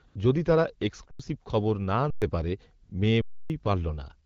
যদি তারা এক্সক্লুসিভ খবর না আনতে পারে, মেয়ে পারল না